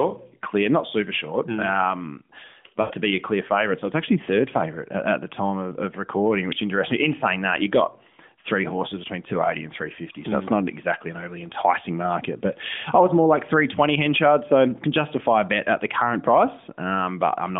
short, clear, not super short, mm. um, but to be a clear favourite. So it's actually third favourite at, at the time of, of, recording, which interests me. In saying that, you got three horses between 280 and 350, so mm. it's hmm. not exactly an overly enticing market. But I was more like 320 Henchard, so can justify a bet at the current price, um, but I'm